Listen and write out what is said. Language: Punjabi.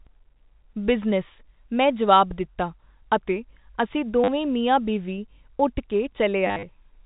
ਬਿਜ਼ਨੈਸ, ਮੈਂ ਜੁਆਬ ਦਿਤਾ, ਅਤੇ ਅਸੀਂ ਦੋਵੇਂ ਮੀਆਂਬੀਵੀ ਉੱਠ ਕੇ ਚੱਲੇ ਆਏ.